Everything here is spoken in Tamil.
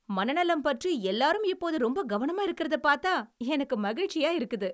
மனநலம் பற்றி எல்லாரும் இப்போது ரொம்ப கவனமா இருக்கிறதைப் பாத்தா எனக்கு மகிழ்ச்சியா இருக்குது.